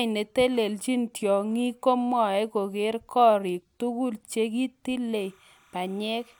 netelelchin tyong'ik komwoe keger korik tugul chegitilei. panyek